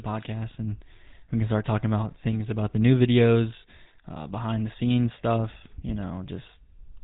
podcast, and we can start talking about things about the new videos, uh, behind the scenes stuff, you know, just